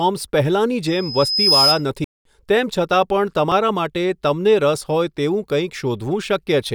પહેલાંની જેમ વસ્તીવાળા નથી, તેમ છતાં પણ તમારા માટે તમને રસ હોય તેવું કંઈક શોધવું શક્ય